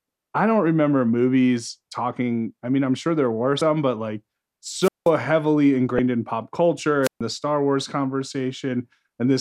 I don't remember movies talking. I mean, I'm sure there were some, but like so heavily ingrained in pop culture the Star Wars conversation. And this